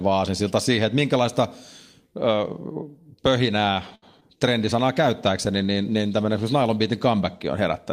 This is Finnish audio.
Siltä siihen, että minkälaista ö, pöhinää trendisanaa käyttääkseni, niin, niin, niin tämmöinen esimerkiksi Nylon Beatin comeback on herättänyt.